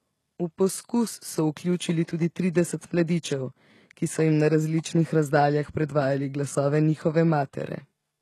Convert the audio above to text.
V poskus so vključili tudi trideset mladičev, ki so jim na različnih razdaljah predvajali glasove njihove matere.